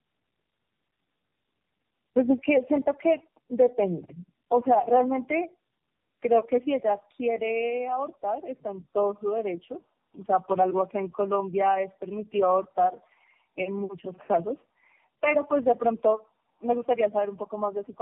Pues es que siento que depende. O sea, realmente creo que si ella quiere abortar, está en todo su derecho. O sea, por algo acá en Colombia es permitido abortar en muchos casos. Pero pues de pronto me gustaría saber un poco más de su